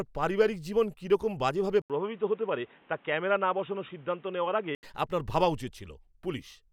পারিবারিক জীবন কিরকম বাজেভাবে প্রভাবিত হতে পারে তা ক্যামেরা না বসানোর সিদ্ধান্ত নেওয়ার আগে আপনার ভাবা উচিত ছিল। পুলিশ